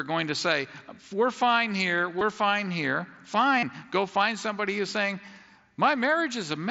going to say, We're fine here, we're fine here. Fine, go find somebody who's saying, my marriage is a